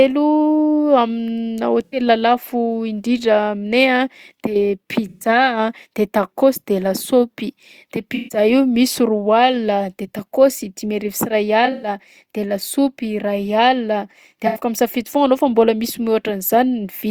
telo aminà hôtela lafo indrindra aminay a: de pizza de tacos de lasopy. De io misy roa alina, de tacos dimy arivo sy iray alina, de lasopy iray alina de afaka misafidy foagna anao fa mbôla misy mihoatra an'zany ny